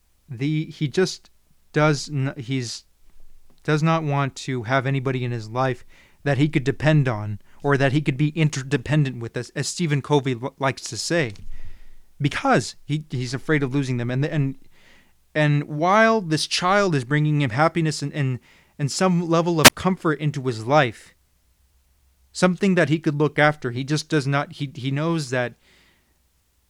the he just does n- he's does not want to have anybody in his life that he could depend on or that he could be interdependent with as, as Stephen Covey l- likes to say because he he's afraid of losing them and and and while this child is bringing him happiness and and, and some level of comfort into his life something that he could look after he just does not he he knows that